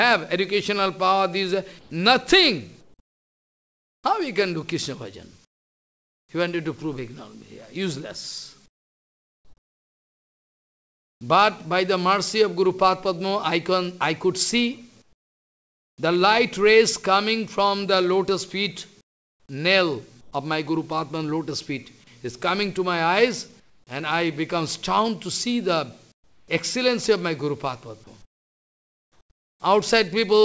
have, educational power, these, nothing. How we can do Krishna bhajan? He wanted to prove ignorance, yeah, useless. But by the mercy of Guru Padma, I, can, I could see the light rays coming from the lotus feet, nail of my Guru Padma lotus feet is coming to my eyes and I become stunned to see the excellency of my Guru Padma. Outside people